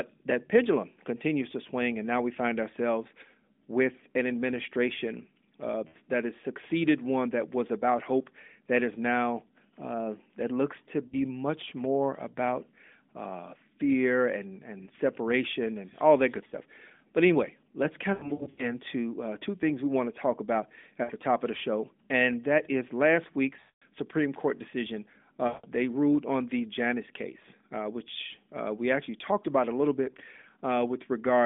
that pendulum continues to swing, and now we find ourselves with an administration uh, that has succeeded one that was about hope, that is now uh, that looks to be much more about uh, fear and and separation and all that good stuff. But anyway, let's kind of move into uh, two things we want to talk about at the top of the show, and that is last week's Supreme Court decision. Uh, they ruled on the Janus case, uh, which uh, we actually talked about a little bit uh, with regard